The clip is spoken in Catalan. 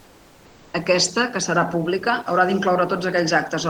Aquesta, que serà pública, haurà d'incloure tots aquells actes